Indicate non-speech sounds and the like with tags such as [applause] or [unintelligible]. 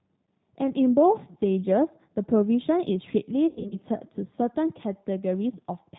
and in both [unintelligible] the provision is strictly limited to certain categories of